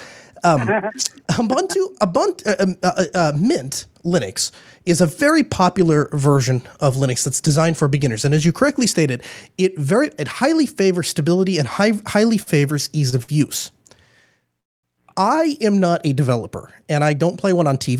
Um, Ubuntu, Ubuntu, uh, um, uh, uh Mint Linux is a very popular version of Linux that's designed for beginners. And as you correctly stated, it very it highly favors stability and high, highly favors ease of use. I am not a developer and I don't play one on TV,